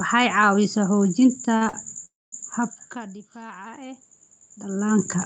Waxay caawisaa xoojinta habka difaaca ee dhallaanka.